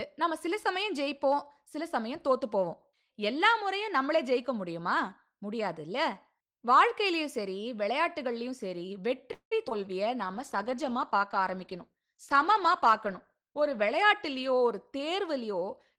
நாம சில சமயம் ஜெயிப்போம் சில சமயம் தோத்து போவோம் எல்லா முறையும் நம்மளே ஜெயிக்க முடியுமா முடியாது இல்ல வாழ்க்கையிலயும் சரி விளையாட்டுகள்லயும் சரி வெற்றி தோல்விய நாம சகஜமா பார்க்க ஆரம்பிக்கணும் சமமா பார்க்கணும் ஒரு விளையாட்டுலயோ ஒரு தேர்வுலயோ